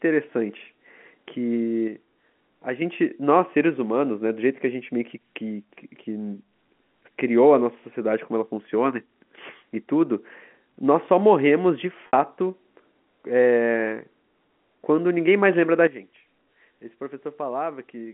interessante, que a gente, nós seres humanos, né, do jeito que a gente meio que, que, que- que criou a nossa sociedade, como ela funciona e tudo, nós só morremos de fato quando ninguém mais lembra da gente. Esse professor falava que,